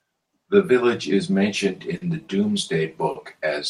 The village is mentioned in the "Domesday Book" as